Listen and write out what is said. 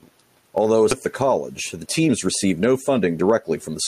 Although with the college, the team receives no funding directly from the